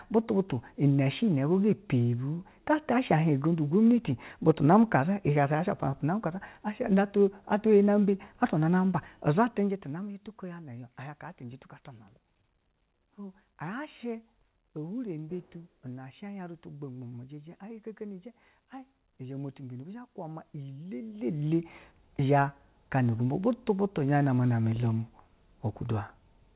butu, butu ina shi ina be ga i peni bu, ta ta hien ungondu gwominati ina name ka zhi a zha za shi atwa ye name beye atwana name bani ɛhien ka cenje duko ati name yashi ihwurimbe tu na shi iyari mu tu i hikene ija ai i zha gana igembo butu butu zha name na ame olom.